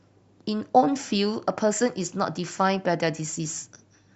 in own field a person is not defined by their disease